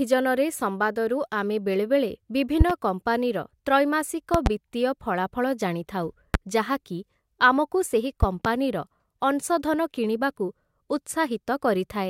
ଟେଲିଭିଜନରେ ସମ୍ବାଦରୁ ଆମେ ବେଳେବେଳେ ବିଭିନ୍ନ କମ୍ପାନୀର ତ୍ରୈମାସିକ ବିତ୍ତୀୟ ଫଳାଫଳ ଜାଣିଥାଉ ଯାହାକି ଆମକୁ ସେହି କମ୍ପାନୀର ଅଂଶଧନ କିଣିବାକୁ ଉତ୍ସାହିତ କରିଥାଏ ।